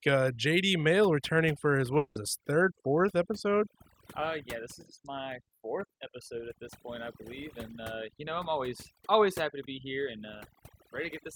uh, JD Male returning for his what this third, fourth episode? Uh, yeah, this is my fourth episode at this point, I believe, and uh, you know, I'm always always happy to be here and uh, ready to get this